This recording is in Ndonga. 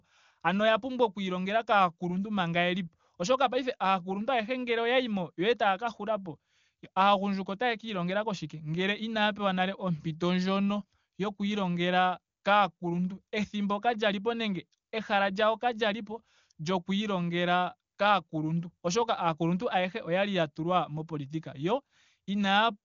Ano oya pumbwa oku ilongela kaakuluntu manga yelipo. oshoka ngele aakuluntu ayehe oyamo yo etaya ka hulako. aagundjuka otaya ka illongela koshike ngele inaya pewa nale ompito ndjono yoku ilongela kaakuluntu. Ethimbo kalyali po nenge ehala lyawo ka lyalipo lyoku ilongela kaakuluntu. oshoka aakuluntu ayehe okwali ya tulwa mopolitika. Yo inaya